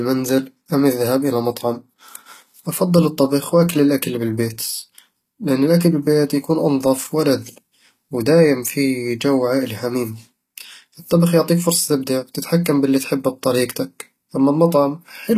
بالمنزل أم الذهاب إلى مطعم؟ أفضّل الطبخ وأكل الأكل بالبيت لأن الأكل بالبيت يكون أنظف وألذ، ودايم فيه جو عائلي حميم الطبخ يعطيك فرصة تبدع وتتحكم باللي تحبه بطريقتك أما المطعم، حلو